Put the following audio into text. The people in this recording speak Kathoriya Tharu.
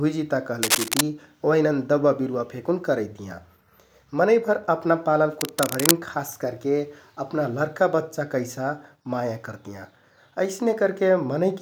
हुइजिता कहलेतिति ओइनन दबा, बिरुवा फेकुन करैतियाँ । मनैंभर अपना पालल कुत्‍ता भरिन खास करके अपना लरका, बच्चा कैसा माया करतियाँ । अइसने करके मनैंकेल